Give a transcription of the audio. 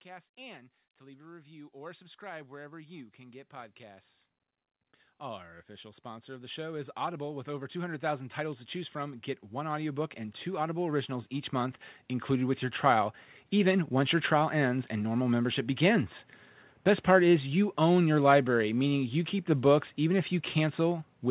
Podcasts and to leave a review or subscribe wherever you can get podcasts. Our official sponsor of the show is Audible. With over 200,000 titles to choose from, get one audiobook and two Audible originals each month, included with your trial, even once your trial ends and normal membership begins. Best part is you own your library, meaning you keep the books even if you cancel